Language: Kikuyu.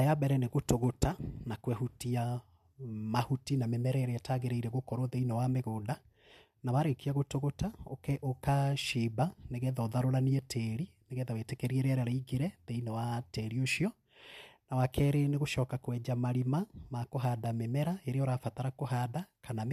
yambere nĩ gũtũgũta, na kwehutiaa mahuti na mĩmera ĩrĩa ĩtagĩrĩire gũkorwo thĩinĩ wa mĩgũnda, na warĩkia gũtũgũta, ũke ũkacimba nĩgetha ũtharũranie tĩri nĩgetha wĩtĩkĩrie rĩera rĩingĩre thĩinĩ wa tĩrĩ ũcio, na wakerĩ nĩgũcoka kwenja marima ma kũhanda mĩmera ĩrĩa ũrabatara kũhanda kana